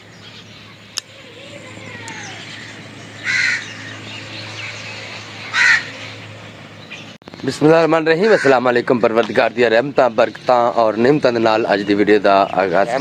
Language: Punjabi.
ਬਿਸਮਿਲ੍ਲਾਹਿਰ ਰਹੀਮ ਅਸਲਾਮ ਅਲੈਕਮ ਪਰਵਰਦਗਾਰ ਦੀਆਂ ਰਹਿਮਤਾਂ ਬਰਕਤਾਂ ਔਰ ਨਿਮਤਾਂ ਦੇ ਨਾਲ ਅੱਜ ਦੀ ਵੀਡੀਓ ਦਾ ਆਗਾਜ਼ ਟਾਈਮ